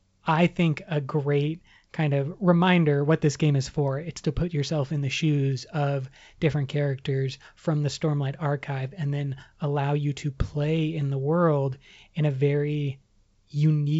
I think, a great kind of reminder what this game is for. It's to put yourself in the shoes of different characters from the Stormlight Archive and then allow you to play in the world in a very unique